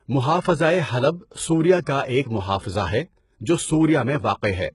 مُحافَظَۂ حلب سوریہ کا ایک محافظہ ہے جو سوریہ میں واقع ہے۔